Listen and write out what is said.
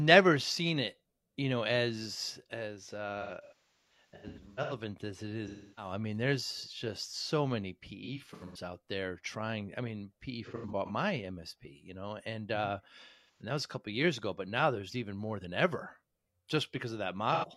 never seen it, you know, as as uh, as relevant as it is I mean, there's just so many PE firms out there trying. I mean, PE firm bought my MSP, you know, and mm-hmm. uh, and that was a couple years ago. But now there's even more than ever, just because of that model.